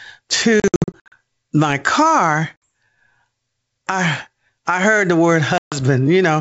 to my car, I, I heard the word husband, you know,